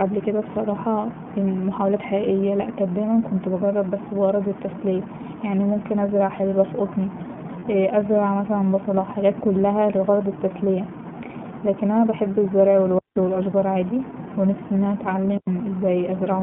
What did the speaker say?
قبل كده بصراحة محاولات حقيقية لا كانت دايما كنت بجرب بس بغرض التسلية يعني ممكن ازرع حلبة في قطن أزرع مثلا بصلة حاجات كلها لغرض التسلية لكن انا بحب الزرع والورد والأشجار عادي ونفسي إن أنا اتعلم ازاي ازرعهم